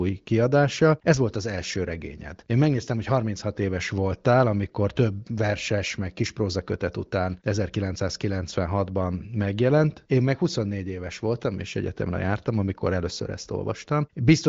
új kiadása. Ez volt az első regényed. Én megnéztem, hogy 36 éves voltál, amikor több verses, meg kispróza kötet után 1996-ban megjelent. Én meg 24 éves voltam, és egyetemre jártam, amikor először ezt olvastam. Biztos,